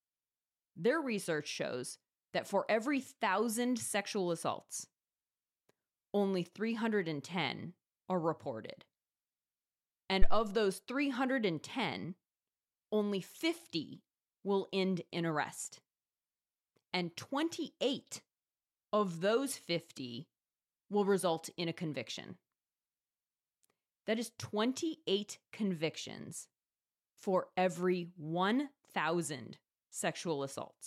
Their research shows that for every thousand sexual assaults, only 310 are reported. And of those 310, only 50 will end in arrest. And 28 of those 50 will result in a conviction. That is 28 convictions for every 1,000 sexual assaults.